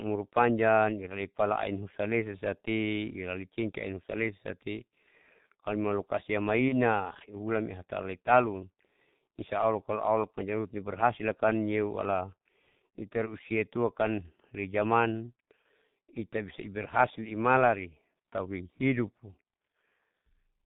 umurpanjang irai pala aihusa esati iralin cengkeh ain husalesa tikalomemang lokasiam maina ahulan teataloi talun insya allah kalo allah panjang umur auberhasilkan nieu ala itareusia tuakan rijaman itai bisa berhasil imalan tauri hidu,